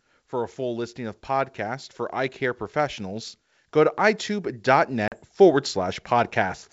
For a full listing of podcasts for eye care professionals, go to Eyetube.net forward slash podcasts.